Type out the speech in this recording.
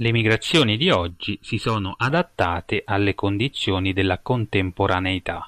Le migrazioni di oggi si sono adattate alle condizioni della contemporaneità.